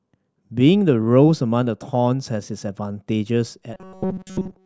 being the rose among the thorns has its advantages at home too